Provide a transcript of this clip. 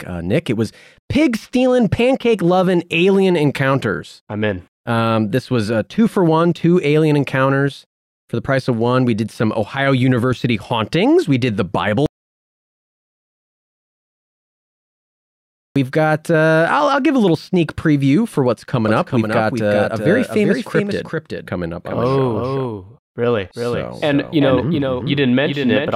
uh, Nick. It was pig stealing, pancake loving, alien encounters. I'm in. Um, this was a uh, two for one, two alien encounters for the price of one. We did some Ohio University hauntings. We did the Bible we've got, uh, I'll, I'll, give a little sneak preview for what's coming up. We've got uh, a very famous cryptid coming up on the oh, show. Oh, really? So, and you know, mm-hmm. you didn't mention it, but